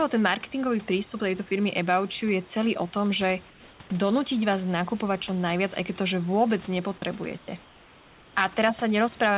ten marketingový prístup tejto firmy About you je celý o tom, že donútiť vás nakupovať čo najviac, aj keď to, že vôbec nepotrebujete. A teraz sa nerozprávame